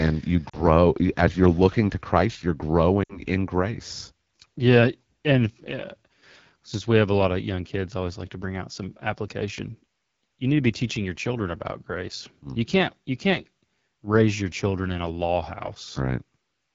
And you grow as you're looking to Christ, you're growing in grace. Yeah, and uh, since we have a lot of young kids, I always like to bring out some application. You need to be teaching your children about grace. Mm. You can't you can't raise your children in a law house. Right